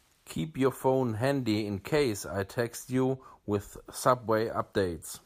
Keep your phone handy in case I text you with subway updates.